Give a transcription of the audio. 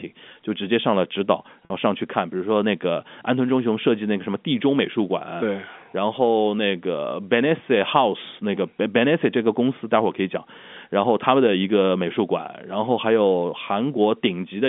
艇，就直接上了直岛，然后上去看，比如说那个安藤忠雄设计那个什么地中美术馆，对，然后那个 b e n e s House，那个 b e n e s 这个公司，待会儿可以讲，然后他们的一个美术馆，然后还有韩国顶级的